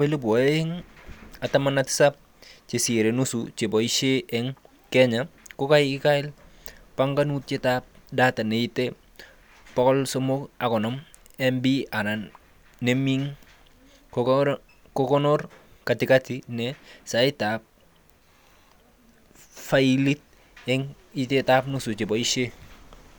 2017 chesire nusu cheboishe eng Kenya kokial banganutietab 'data' neite 350MB anan neming, kokonor katikati ne saisitab failit eng itatab nusu cheboishe